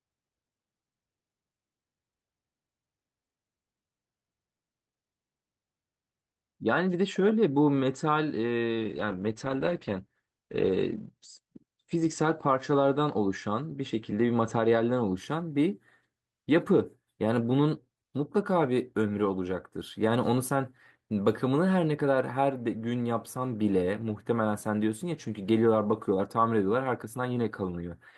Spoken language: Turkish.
Yani bir de şöyle bu metal e, yani metal derken e, fiziksel parçalardan oluşan bir şekilde bir materyalden oluşan bir yapı. Yani bunun mutlaka bir ömrü olacaktır. Yani onu sen bakımını her ne kadar her de- gün yapsan bile muhtemelen sen diyorsun ya çünkü geliyorlar bakıyorlar tamir ediyorlar arkasından yine kalınıyor.